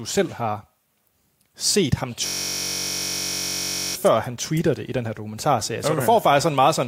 du selv har set ham før han tweeter det i den her dokumentarserie. Så okay. du får faktisk sådan meget sådan,